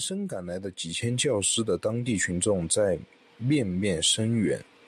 声赶来的几千教师的当地群众在面面声援。